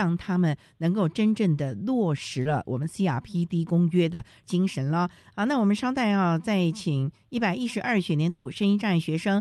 让他们能够真正的落实了我们 CRPD 公约的精神了。好，那我们稍待啊，再请一百一十二学年声音障碍学生